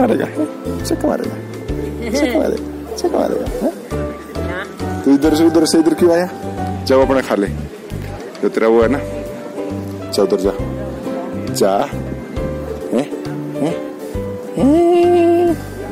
मारेगा चक्कर मारेगा चक्कर मारेगा चक्कर मारेगा हाँ। तू इधर से उधर से इधर क्यों आया जब अपने खा ले जो तेरा वो है ना जा उधर जा जा